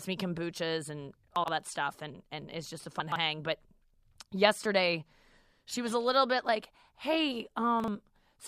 me kombuchas and all that stuff, and and it's just a fun hang. But yesterday, she was a little bit like, "Hey, um." So